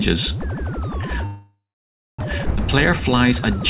challenges. the player flies a